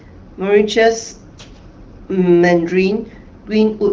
Meritus Mandarin Greenwood